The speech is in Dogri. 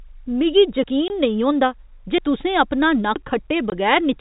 मिगी जकीन नेईं होंदा जे तुसें अपना नक्क खट्टे बगैर